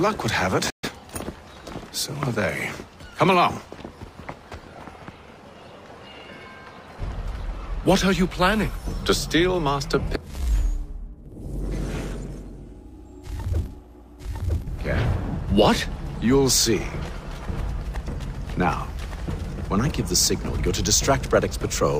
luck would have it, so are they. Come along. What are you planning? To steal Master P Yeah. What? You'll see. Now, when I give the signal, you're to distract Braddock's patrol